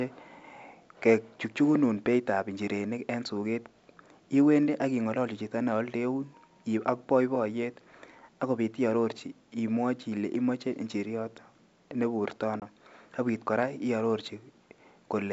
kejujunun beitab njirenik en soket iwendi aking'ololoji chito nealdeun iwe ak boiboiyet imwaji anan iarorji ilenji imachei njiryot neburtano. Akiit kora iarorjin ileji